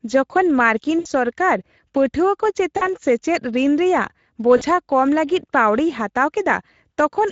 ᱡᱚᱠᱷᱚᱱ ᱢᱟᱨᱠᱤᱱ ᱥᱚᱨᱠᱟᱨ ᱯᱟᱹᱴᱷᱣᱟᱹ ᱠᱚ ᱪᱮᱛᱟᱱ ᱥᱮᱪᱮᱫ ᱨᱤᱱ ᱨᱮᱭᱟᱜ ᱵᱳᱡᱷᱟ ᱠᱚᱢ ᱞᱟᱹᱜᱤᱫ ᱯᱟᱹᱣᱲᱤᱭ ᱦᱟᱛᱟᱣ ᱠᱮᱫᱟ ᱛᱚᱠᱷᱚᱱ